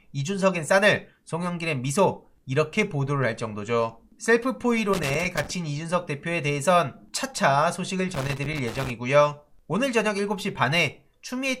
이준석엔 싸늘, 송영길엔 미소 이렇게 보도를 할 정도죠. 셀프 포이론에 갇힌 이준석 대표에 대해선 차차 소식을 전해드릴 예정이고요. 오늘 저녁 7시 반에 추미애